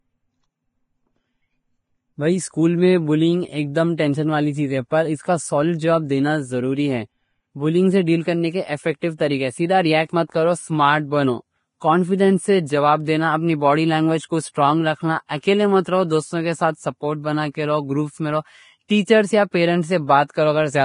بھائی سکول میں بولنگ ایک دم ٹینشن والی چیز ہے۔ پر اس کا سولوشن جواب دینا ضروری ہے۔ بولنگ سے ڈیل کرنے کے ایفیکٹیو طریقے: سیدھا ری ایکٹ مت کرو، سمارٹ بنو، کانفیڈنس سے جواب دینا، اپنی باڈی لینگویج کو سٹرانگ رکھنا۔ اکیلے مت رہو، دوستوں کے ساتھ سپورٹ بنا کے رہو، گروپ میں رہو، ٹیچرز یا پیرنٹس سے بات کرو۔ اگر